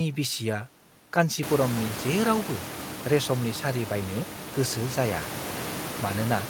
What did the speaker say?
बिसिया कान्चिपुरमनि जेरावबो रेसमनि सारि बायनो गोसो जाया, मानोना